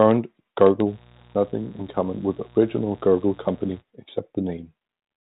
current Gurgel has nothing in common with original Gurgel company, except the name.